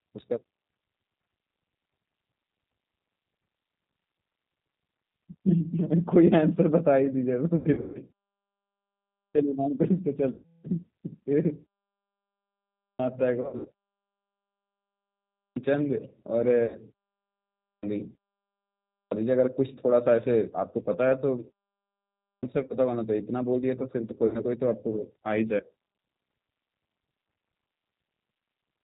उसका कोई आंसर बता ही दीजिए सुबीर भाई चलो नाम को इसको चलते हैं फिर रविंद्रनाथ टैगोर प्रेमचंद और अ, गांधी दीजिए अगर कुछ थोड़ा सा ऐसे आपको पता है तो आंसर पता होना चाहिए इतना बोल दिया तो फिर तो कोई ना कोई तो आपको आ ही जाए